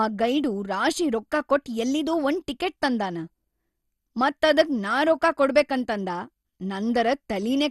ಆ ಗೈಡು ರಾಶಿ ರೊಕ್ಕಾ ಕೊಟ್ ಎಲ್ಲಿದೋ ಒಂದ್ ಟಿಕಿಟ್ ತಂದಾನ ಮತ್‌ ಅದಕ್‌ ನಾ ರೊಕ್ಕಾ ಕೊಡ್ಬೇಕಂತಂದಾ, ನಂದರೆ ತಲಿನೇ